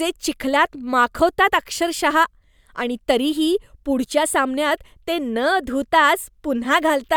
चिखलात माखवतात अक्षरशः आणि तरीही पुढच्या सामन्यात ते न धुताच पुन्हा घालतात.